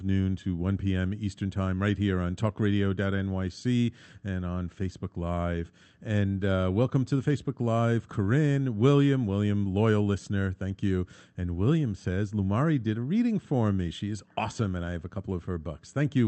noon to 1 p.m. Eastern Time, right here on talkradio.nyc and on Facebook Live. And uh, welcome to the Facebook Live, Corinne, William, William, loyal listener. Thank you. And William says, Lumari did a reading for me. She is awesome, and I have a couple of her books. Thank you,